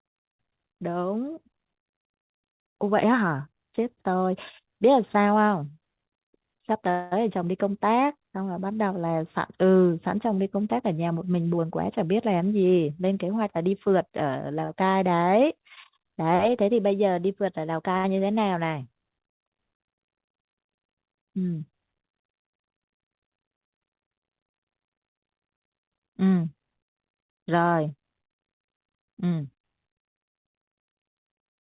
đúng Ồ vậy á hả? Chết tôi. Biết là sao không? Sắp tới là chồng đi công tác. Xong là bắt đầu là sẵn ừ, sẵn chồng đi công tác ở nhà một mình buồn quá chẳng biết làm gì. Lên kế hoạch là đi phượt ở Lào Cai đấy. Đấy, thế thì bây giờ đi phượt ở Lào Cai như thế nào này? Ừ, ừ, rồi, ừ,